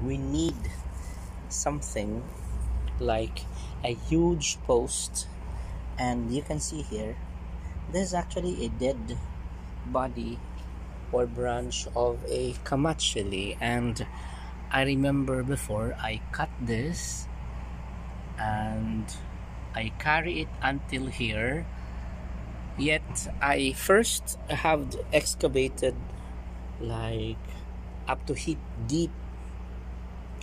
we need something like a huge post, and you can see here this is actually a dead body or branch of a kamachili. And I remember before I cut this and I carry it until here. Yet, I first have excavated like up to hip deep